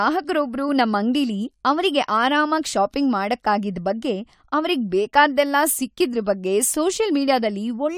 ಗ್ರಾಹಕ್ರೊಬ್ರು ನಮ್ ಅಂಗ್ಡಿಲಿ ಅವ್ರಿಗೆ ಆರಾಮಾಗ್‌ ಷಾಪಿಂಗ್‌ ಮಾಡಕ್ಕಾಗಿದ್ ಬಗ್ಗೆ, ಅವ್ರಿಗ್‌ ಬೇಕಾಗಿದ್ದೆಲ್ಲ ಸಿಕ್ಕಿದ್ರ್‌ ಬಗ್ಗೆ ಸೋಷಿಯಲ್‌ ಮೀಡಿಯಾದಲ್ಲಿ ಒಳ್ಳೆ